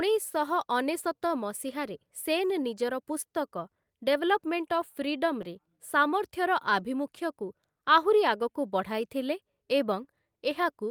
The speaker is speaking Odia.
ଉଣେଇଶଶହ ଅନେଶତ ମସିହାରେ, ସେନ ନିଜର ପୁସ୍ତକ 'ଡେଭଲପ୍‌ମେଣ୍ଟ ଅଫ୍ ଫ୍ରିଡମ୍‌'ରେ ସାମର୍ଥ୍ୟର ଆଭିମୁଖ୍ୟକୁ ଆହୁରି ଆଗକୁ ବଢ଼ାଇଥିଲେ ଏବଂ ଏହାକୁ